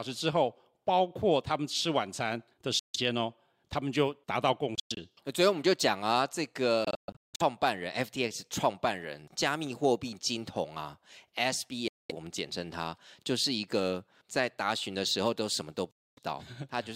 时之后，包括他们吃晚餐的时间哦。他们就达到共识。所以我们就讲啊，这个创办人，FTX 创办人，加密货币金童啊，SBF，我们简称他，就是一个在答询的时候都什么都不道，他就